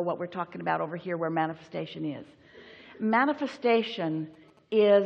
what we're talking about over here where manifestation is. Manifestation is